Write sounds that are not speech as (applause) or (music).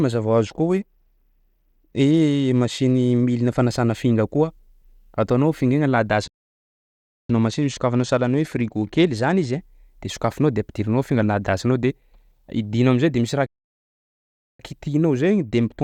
mazava hoazy koa hoe (hesitation) machiny milina fanasana finga koa ataonao ao finga iny alahadahatsinao machiny sokafanao sahalan'ny hoe frigo kely zany izy a de sokafinao de ampidirinao ao finga alahadahatsinao de hidianao am'zay de misy raha kitihinao zay igny de tonga de mamoaky rano